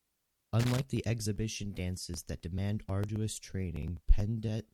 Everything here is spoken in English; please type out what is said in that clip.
Unlike the exhibition dances that demand arduous training, Pendet